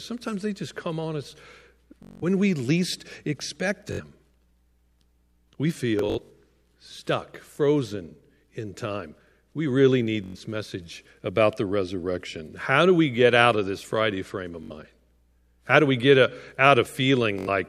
sometimes they just come on us when we least expect them. We feel stuck, frozen in time. We really need this message about the resurrection. How do we get out of this Friday frame of mind? How do we get a, out of feeling like,